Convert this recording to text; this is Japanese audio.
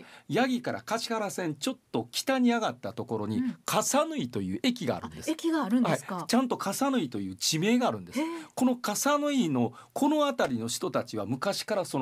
い、八木から橿原線ちょっと北に上がったところに、うの笠縫という駅があるんです駅があるんですか、はい、ちゃんと笠縫という地名があるんですこの笠縫のこの辺りの人たちは昔からそ